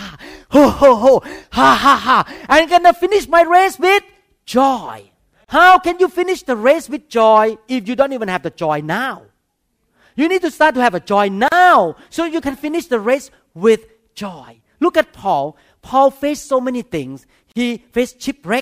Ho ho ho. Ha ha ha. I'm gonna finish my race with joy. How can you finish the race with joy if you don't even have the joy now? You need to start to have a joy now so you can finish the race with joy. Look at Paul. Paul faced so many things. He faced shipwrecks.